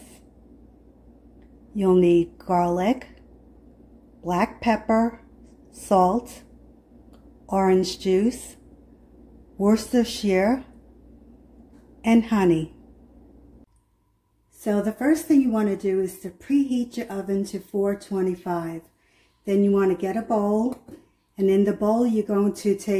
You'll need garlic, black pepper, salt, orange juice, Worcestershire, and honey. So the first thing you want to do is to preheat your oven to 425. Then you want to get a bowl and in the bowl you're going to take